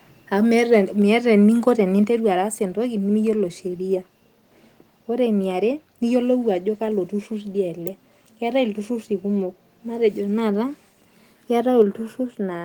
Amu meeta eninko piteenru aas entoki miyiolo sheria. Ore ene iare niyolou ajo kalo turur dii ele. Keetae iltururi kumok. Matejo tanakata keetae ilturur laa